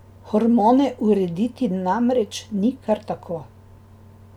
Hormone urediti namreč ni kar tako.